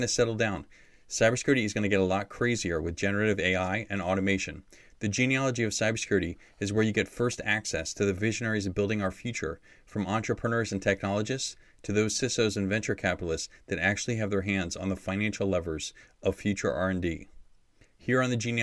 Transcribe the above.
to settle down. Cybersecurity is going to get a lot crazier with generative AI and automation. The genealogy of cybersecurity is where you get first access to the visionaries building our future, from entrepreneurs and technologists to those CISOs and venture capitalists that actually have their hands on the financial levers of future R&D. Here on the